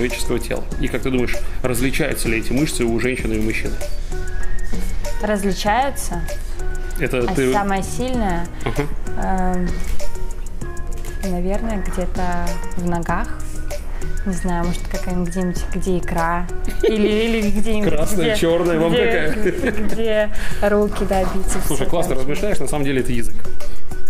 человеческого тела. И как ты думаешь, различаются ли эти мышцы у женщины и у мужчин? Различаются. Это а ты... самая сильная, угу. э, эм, наверное, где-то в ногах. Не знаю, может, какая-нибудь где-нибудь, где икра. Или, или где-нибудь. Красная, где, черная, где, вам какая? Где руки, да, бицепсы. Слушай, классно размышляешь, на самом деле это язык